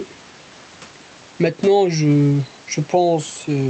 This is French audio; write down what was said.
Maintenant, je, je pense euh,